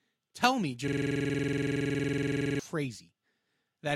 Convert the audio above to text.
tell me JaVale crazy. That